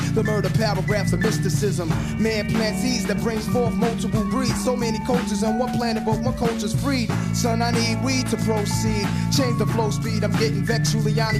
The murder paragraphs of mysticism. Man plants seeds that brings forth multiple breeds. So many cultures on one planet, but my culture's free. Son, I need weed to proceed. Change the flow speed, I'm getting vexed. Giuliani